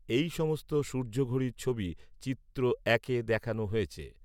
এই সমস্ত সূর্যঘড়ির ছবি চিত্র একে দেখানো হয়েছে।